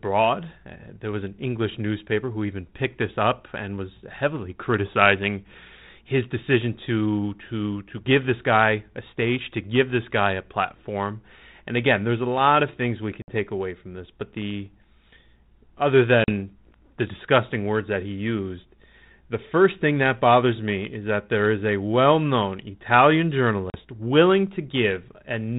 abroad. Uh, there was an English newspaper who even picked this up and was heavily criticizing his decision to to to give this guy a stage, to give this guy a platform. And again, there's a lot of things we can take away from this, but the other than the disgusting words that he used, the first thing that bothers me is that there is a well-known Italian journalist willing to give a